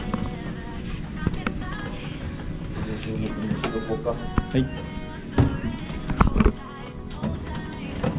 あはい。